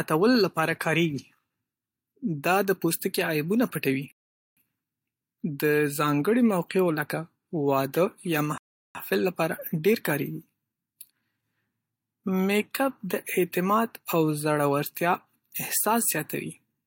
زیاتولو لپاره کارېږي. دا د پوستکي عیبونه پټوي. د ځانګړو موقعو لکه واده یا محفل لپاره ډېر کارېږي. میک اپ د اعتماد او ځړ‌ورتیا احساس زیاتوي.